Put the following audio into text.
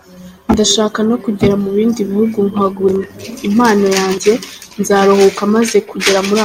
Ndashaka no kugera mu bindi bihugu nkagura impano yanjye, nzaruhuka maze kugera muri